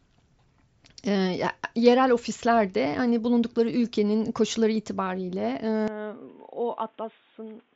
e, yerel ofislerde hani bulundukları ülkenin koşulları itibariyle e, o atlasın